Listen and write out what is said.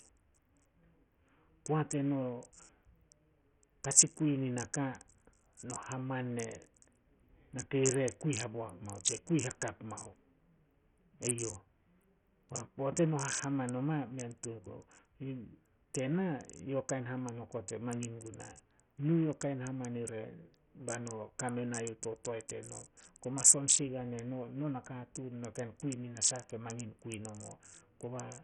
Poat eno katsi kui nin naka, no haman ne nakei re kui haboak mao tse kui hakap mao, eyouh. Ba poat eno hahaman oma, mei tuan. Tena, yo kain haman okot e mangin guna. Nu yo kain haman ire bae no kame mai youh to toae teno. Koma son sigan eno, no nakatuun, no ken kui ni nasah ke mangin kui nomo. Koba